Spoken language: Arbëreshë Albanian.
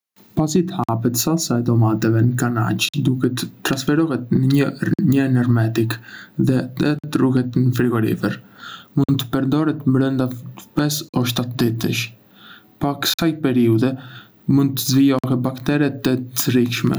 Pasi të hapet, salca e domateve në kanaçe duhet të transferohet në një enë hermetike dhe të ruhet në frigorifer. Mund të përdoret brënda pes-shtat ditësh. Pas kësaj periudhe, mund të zhvillojë baktere të rrezikshme.